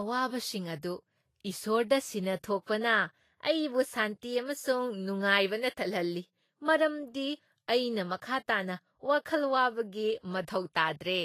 ꯑꯋꯥꯕꯁꯤꯡ ꯑꯗꯨ ꯏꯁꯣꯔꯗ ꯁꯤꯟꯅꯊꯣꯛꯄꯅ ꯑꯩꯕꯨ ꯁꯥꯟꯇꯤ ꯑꯃꯁꯨꯡ ꯅꯨꯡꯉꯥꯏꯕꯅ ꯊꯟꯍꯜꯂꯤ ꯃꯔꯝꯗꯤ ꯑꯩꯅ ꯃꯈꯥ ꯇꯥꯅ ꯋꯥꯈꯜ ꯋꯥꯕꯒꯤ ꯃꯊꯧ ꯇꯥꯗ꯭ꯔꯦ꯫